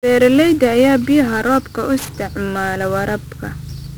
Beeralayda ayaa biyaha roobka u isticmaala waraabka.